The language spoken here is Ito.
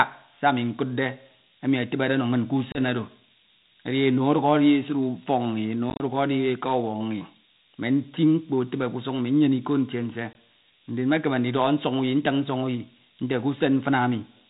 se ami nkudde emi etibede ono inn kusen oro. edi eno oduk edi esid ufok nni. nti mkpo etibe k'usan inn. nnyene iko ntiensie ndin mekere ndidoho nson uyi. ntin uson uyi nte k'uson mfin emi